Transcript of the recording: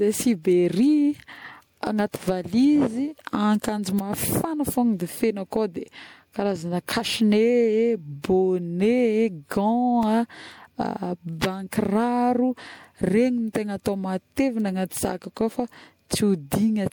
andeha siberi, agnaty valizy akanjo mafagna fôgna fegnoakao de karazagna cache-nez, bonnet, gan, aa bakiraro, regny ntegna atao matevigny atao agnaty sac akao fa tsy ho digny